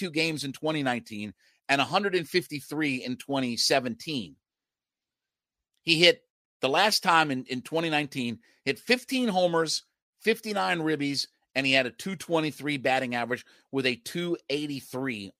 games in 2019 and 153 in 2017. He hit the last time in, in 2019, hit 15 homers, 59 ribbies, and he had a 223 batting average with a 283